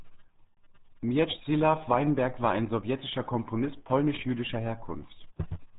Mieczyslaw Weinberg war ein sowjetischer Komponist polnisch-jüdischer Herkunft.